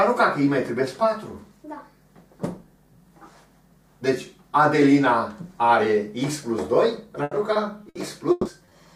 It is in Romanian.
că îi mai trebuie 4. Da. Deci Adelina are X plus 2, Raluca X plus